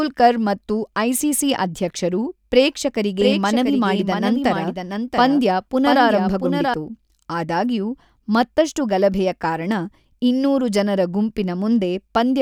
ತೆಂಡೂಲ್ಕರ್ ಮತ್ತು ಐಸಿಸಿ ಅಧ್ಯಕ್ಷರು ಪ್ರೇಕ್ಷಕರಿಗೆ ಮನವಿ ಮಾಡಿದ ನಂತರ ಪಂದ್ಯ ಪುನರಾರಂಭಗೊಂಡಿತು; ಆದಾಗ್ಯೂ, ಮತ್ತಷ್ಟು ಗಲಭೆಯ ಕಾರಣ ಇನ್ನೂರು ಜನರ ಗುಂಪಿನ ಮುಂದೆ